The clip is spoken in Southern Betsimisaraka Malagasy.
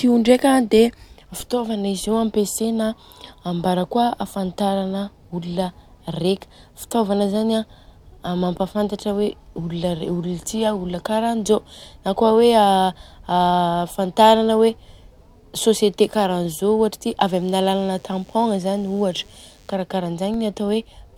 io ndrekany an dia fitaoivana izy io ampiasaina a mbarakôa afantarana olona reka. Fitôvana zany an a mampafantatra hoe olona ty a olona karanzô, na kôa hoe a ahafantarana hoe société karanzô ohatra ty, avy amin'ny alalan'ny tampôgna zany ohatra, karakaranzany ny atô hoe